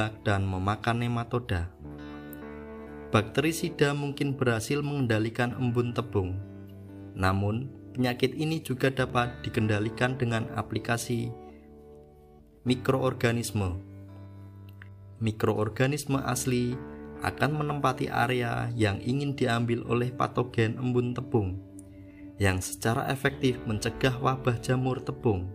dan memakan nematoda. Bakterisida mungkin berhasil mengendalikan embun tepung, Namun, penyakit ini juga dapat dikendalikan dengan aplikasi mikroorganisme. Mikroorganisme asli akan menempati area yang ingin diambil oleh patogen embun tepung yang secara efektif mencegah wabah jamur tepung.